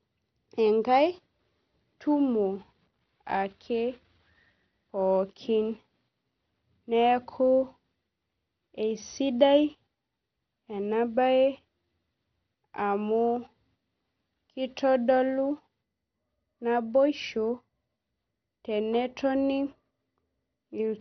enkae tumo ake pooki neaku esidai enabae amu kitodolu naboisho tenetoni